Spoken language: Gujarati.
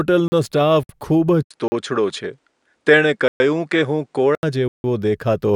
હોટલનો સ્ટાફ ખૂબ જ તોછડો છે. તેણે કહ્યું કે હું કોળા જેવો દેખાતો